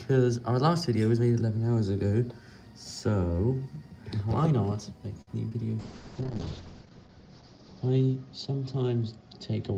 because our last video was made 11 hours ago, so why not make a new video now? I sometimes take a